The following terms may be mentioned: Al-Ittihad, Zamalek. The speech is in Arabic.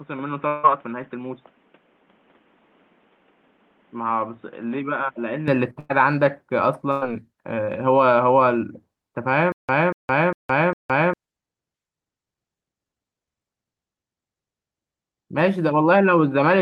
منه ثلاث نقط في نهايه الموسم ما هو بص... ليه بقى لان الاتحاد عندك اصلا آه، هو هو ال- انت فاهم ماشي ده والله لو الزمالك